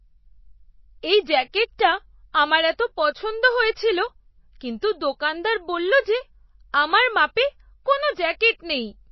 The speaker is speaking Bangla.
এই জ্যাকেটটা আমার এত পছন্দ হয়েছিল, কিন্তু দোকানদার বললো যে আমার মাপে কোনও জ্যাকেট নেই।